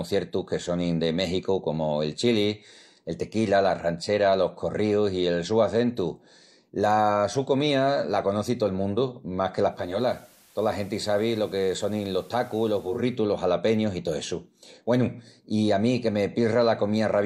ciertus que sonin de Méxicu comu el chili, el tequila, las rancheras, los corríus i el su acentu. La su comía la conoci tol mundu, más que la española. Tola genti sabi lo que sonin los tacus, los burritus, los jalapeñus i tó essu. Güenu, i a mí que me pilra la comía